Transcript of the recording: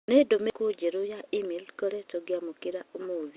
Nĩ ndũmĩrĩri ĩrĩkũ njerũ ya i-mīrū ngoretwo ngĩamũkĩra ũmũthĩ